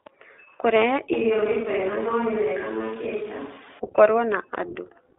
Kũrehe irio nĩ kwega no nĩwega makĩria gũkorũo na andũ